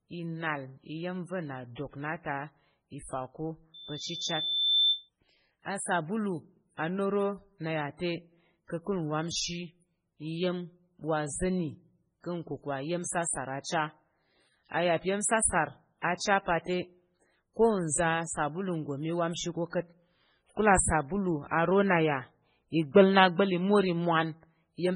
Inal iyem ve na dok na ta itako pa cicat a sabolu anoro nnayata kakul nwanshi iyem wa zeny kan kakwa iya sasar a che a yape iyemsasar a che pate. Konze sabolu ngo miwanshiko kat kul a sabolu a ronay i bal nabal imur imwan i yem